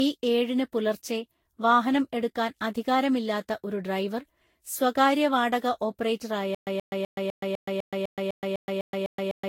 ഏഴിന് പുലർച്ചെ, വാഹനം എടുക്കാൻ അധികാരമില്ലാത്ത ഒരു ഡ്രൈവർ, സ്വകാര്യ വാടക ഓപ്പറേറ്ററായ